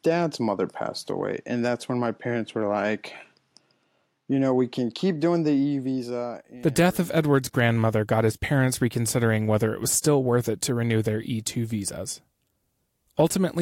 dad's mother passed away, and that's when my parents were like, you know, we can keep doing the e visa. And- the death of Edward's grandmother got his parents reconsidering whether it was still worth it to renew their E 2 visas. Ultimately,